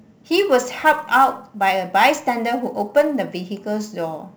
he was helped out by a bystander who opened the vehicle's door